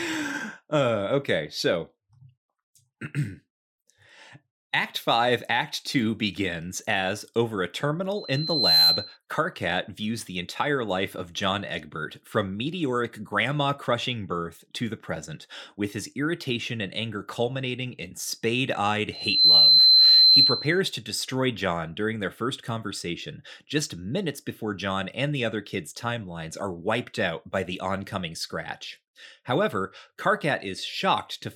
Uh, okay, so Act 5, Act 2 begins as, over a terminal in the lab, Karkat views the entire life of John Egbert, from meteoric grandma crushing birth to the present, with his irritation and anger culminating in spade eyed hate love. He prepares to destroy John during their first conversation, just minutes before John and the other kids' timelines are wiped out by the oncoming scratch. However, Karkat is shocked to